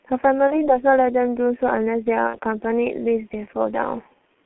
her family not let them do so unless they are accompanied lest they fall down